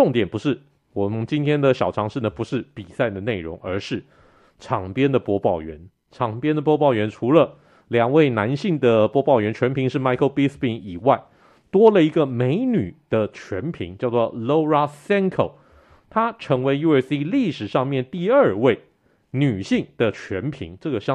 重点不是我们今天的小尝试呢，不是比赛的内容，而是场边的播报员。场边的播报员除了两位男性的播报员，全屏是 Michael Bisping 以外。多了一个美女的全屏，叫做 Laura Senko，她成为 USC 历史上面第二位女性的全屏，这个相